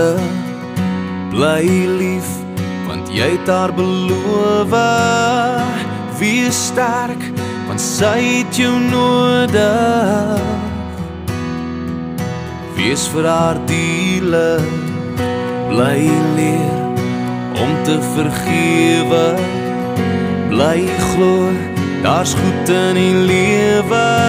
Bly lief want jy het haar beloof. Wie is sterk want sy het jou nodig. Wees vir haar diele. Bly leer om te vergewe. Bly glo daar's goed in die lewe